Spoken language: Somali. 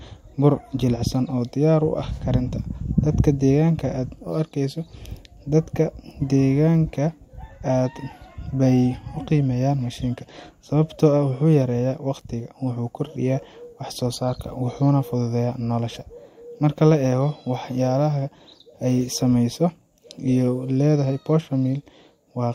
bur aad u jilicsan oo diyaar u ah karinta. Dadka deegaanka aad bay u qiimeeyaan mashiinkan, sababtoo ah wuxuu yareeyaa waqtiga, wuxuu kordhiyaa wax soo saarka, wuxuuna fududeeyaa nolosha. Marka la eego waxqabadka iyo saameynta uu leeyahay, posho mill waa